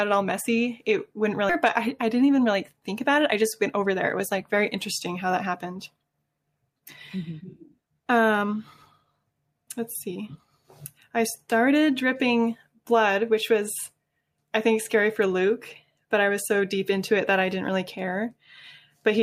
it all messy, it wouldn't really But I, I didn't even really think about it. I just went over there. It was like very interesting how that happened. Mm-hmm. Um, let's see. I started dripping blood, which was, I think, scary for Luke, but I was so deep into it that I didn't really care. But he